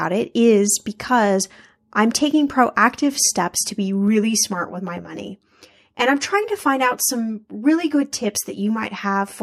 it is because I'm taking proactive steps to be really smart with my money. And I'm trying to find out some really good tips that you might have